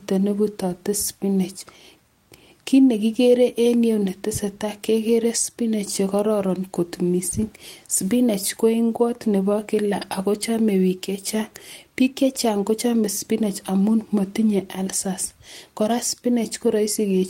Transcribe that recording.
chito nebutote spinach. Kit ne kigere en yu netesetai, kegere spinach che kororon kot mising. Spinach ko ingwot nebo kila ago chome biik chechang. Biik chechang kochome spinach amun matinye ulcers. Kora spinach ko raisi kechob